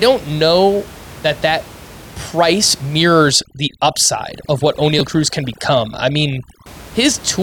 don't know that that price mirrors the upside of what Oneil Cruz can become. I mean, his